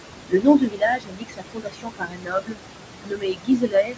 Le nom de village indique sa fondation par un noble nommé Giselher